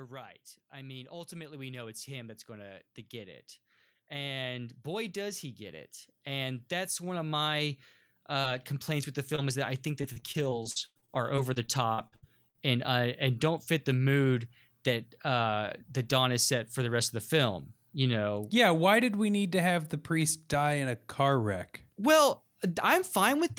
right. I mean, ultimately, we know it's him that's going to get it. And boy, does he get it. And that's one of my uh, complaints with the film is that I think that the kills are over the top and uh, and don't fit the mood that uh, that Don is set for the rest of the film. You know. Yeah. Why did we need to have the priest die in a car wreck? Well, I'm fine with